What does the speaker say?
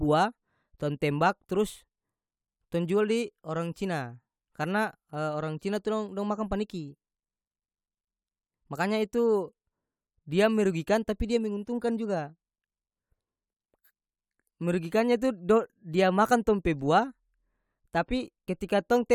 buah tong tembak trus tong jual di orang cina karena orang cina tu dong- dong makang paniki makanya itu dia merugikan tapi dia menguntungkan juga merugikannya tu do- dia makang tong pe buah tapi ketika tong